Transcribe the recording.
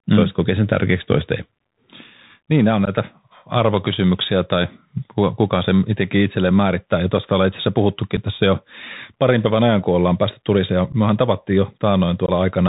Mm. Toista kokee sen tärkeäksi, toista ei. Niin, nämä on näitä arvokysymyksiä tai kuka, se itsekin itselleen määrittää. Ja tuosta ollaan itse asiassa puhuttukin tässä jo parin päivän ajan, kun ollaan päästy turiseen. Ja mehän tavattiin jo taannoin tuolla aikana